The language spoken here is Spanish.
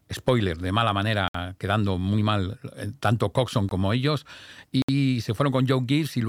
spoiler, de mala manera, quedando muy mal eh, tanto Coxon como ellos, y se fueron con Joe Gibbs y